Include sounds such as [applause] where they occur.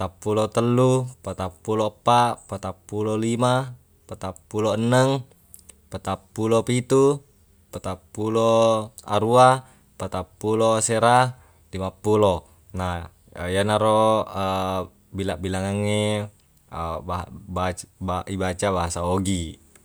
petappulo tellu petappulo eppa petappulo lima petappulo enneng petappulo pitu petappulo aruwa petappulo asera limappulo. Na yenaro [hesitation] bila-bilangengnge [hesitation] ba- bac- ibaca bahasa ogi.